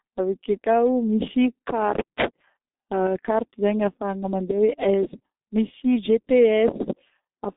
avy ake koa misy carte carte zegny afahana mandeha hoe aiza, misy GPS